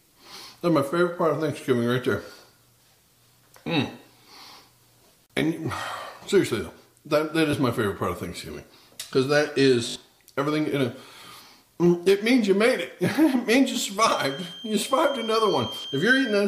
That's my favorite part of Thanksgiving right there. Mm. And seriously though, that, that is my favorite part of Thanksgiving. Because that is everything in a mm, it means you made it. it means you survived. You survived another one. If you're eating that